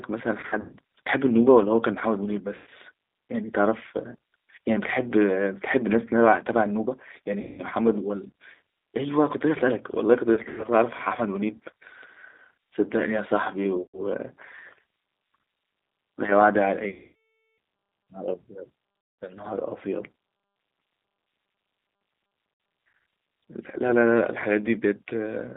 مثلا حد بتحب النوبه ولا هو كان محمد منير بس يعني تعرف يعني بتحب بتحب الناس تبع تبع النوبه يعني محمد ولا ايوه كنت لسه اسالك والله كنت لسه بعت تعرف احمد منيب صدقني يا صاحبي وما وعد على الايام يا نهار ابيض يا نهار ابيض لا لا لا, لا الحاجات دي بجد